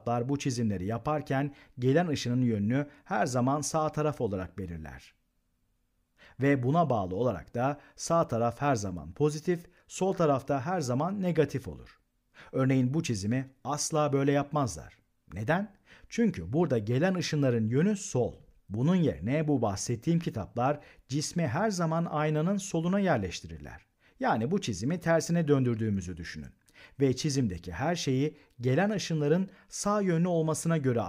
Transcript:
bu çizimleri yaparken gelen ışının yönünü her zaman sağ taraf olarak belirler. Ve buna bağlı olarak da sağ taraf her zaman pozitif, sol tarafta her zaman negatif olur. Örneğin bu çizimi asla böyle yapmazlar. Neden? Çünkü burada gelen ışınların yönü sol. Bunun yerine bu bahsettiğim kitaplar cismi her zaman aynanın soluna yerleştirirler. Yani bu çizimi tersine döndürdüğümüzü düşünün ve çizimdeki her şeyi gelen ışınların sağ yönlü olmasına göre